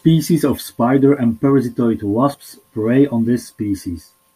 species of spider and parasitoid wasps prey on this species.